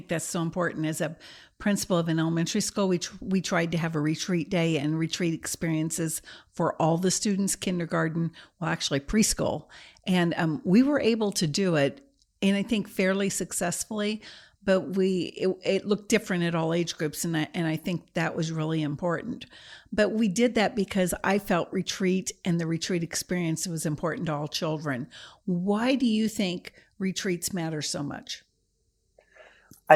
that's so important as a principal of an elementary school, we, tr- we tried to have a retreat day and retreat experiences for all the students, kindergarten, well, actually preschool. And um, we were able to do it, and I think fairly successfully. But we it, it looked different at all age groups, and I, and I think that was really important. But we did that because I felt retreat and the retreat experience was important to all children. Why do you think retreats matter so much? I